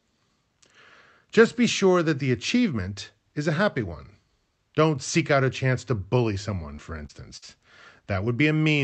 Just be sure that the achievement is a happy one. Don't seek out a chance to bully someone, for instance. That would be a mean